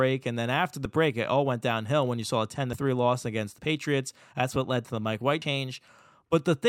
break, and then after the break, it all went downhill when you saw a 10 to three loss against Patriots. That's what led to the Mike White change. But the thing